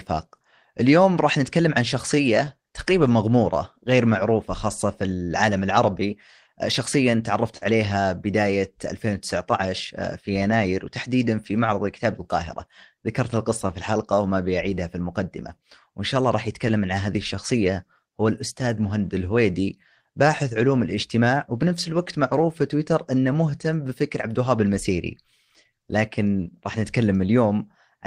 رفاق. اليوم راح نتكلم عن شخصيه تقريبا مغموره، غير معروفه خاصه في العالم العربي. شخصيا تعرفت عليها بدايه 2019 آه، في يناير وتحديدا في معرض الكتاب القاهره. ذكرت القصه في الحلقه وما بيعيدها في المقدمه. وان شاء الله راح يتكلم عن هذه الشخصيه هو الاستاذ مهند الهويدي باحث علوم الاجتماع وبنفس الوقت معروف في تويتر انه مهتم بفكر عبد الوهاب المسيري. لكن راح نتكلم اليوم